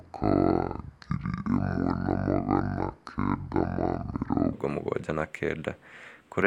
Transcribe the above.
mwaka wa ngiri ĩmwe na magana kenda ma mĩrongo mũgwanja na kenda, kũrĩa atongoria a dini arĩa